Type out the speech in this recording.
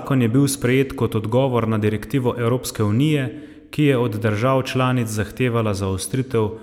Zakon je bil sprejet kot odgovor na direktivo Evropske unije, ki je od držav članic zahtevala zaostritev